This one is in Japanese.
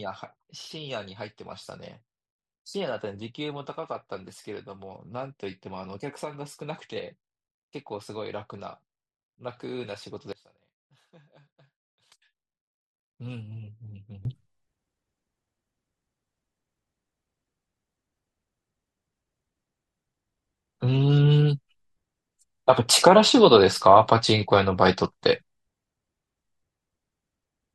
夜は、深夜に入ってましたね。深夜だったら時給も高かったんですけれども、なんといっても、あの、お客さんが少なくて、結構すごい楽な、楽な仕事でしたね。うんうんうんうん。うーん。やっぱ力仕事ですかパチンコ屋のバイトって。